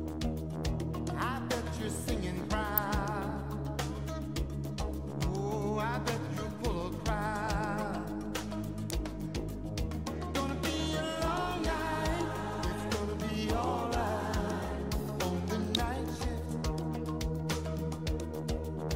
I bet you're singing proud. Oh, I bet you pull a pride.